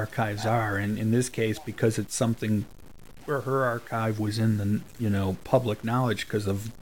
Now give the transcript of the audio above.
archives are, and in this case, because it's something where her archive was in the you know public knowledge because of